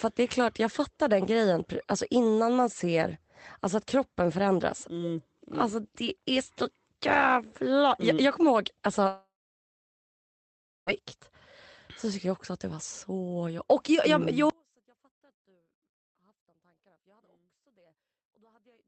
för att det är klart, jag fattar den grejen. Alltså innan man ser, alltså att kroppen förändras. Mm. Mm. Alltså det är så jävlar. Mm. Jag, jag kommer ihåg alltså, vikt. Så tycker jag också att det var så jobbigt. Och jag, jag, mm. jo,